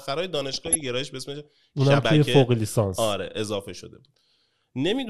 آخرای دانشگاه گرایش به اسم شبکه فوق لیسانس آره اضافه شده بود